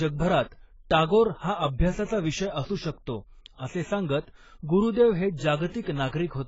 जगभरात टागोर हा अभ्यासाचा विषय असू शकतो असे सांगत गुरुदेव हे जागतिक नागरिक